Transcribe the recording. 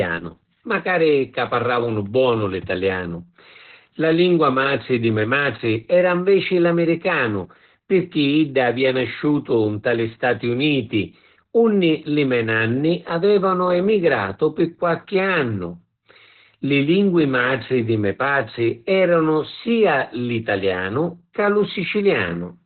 macari ca parravanu bonu l’italianu. La lingua matri di me matri era nveci l’amiricanu pirchì idda avia nasciutu nta li Stati Uniti unni li me’ nanni avevanu emigratu pi qualchi annu. Li lingui matri di me patri eranu sia l’italianu ca lu sicilianu.